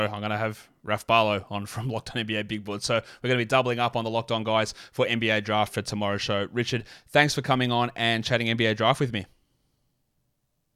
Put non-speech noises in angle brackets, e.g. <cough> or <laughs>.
I'm going to have Raf Barlow on <laughs> from Locked on NBA Big Board. So we're going to be doubling up on the Locked On guys for NBA Draft for tomorrow's show. Richard, thanks for coming on and chatting NBA Draft with me.